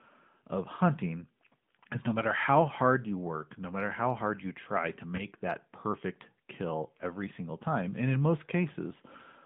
of hunting is no matter how hard you work, no matter how hard you try to make that perfect kill every single time, and in most cases,